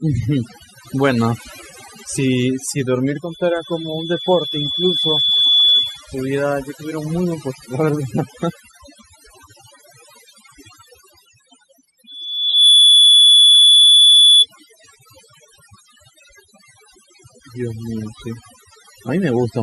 Bueno. Si, si dormir contara como un deporte, incluso tuviera, yo tuviera un muy buen puesto, la verdad. Dios mío, sí. A mí me gusta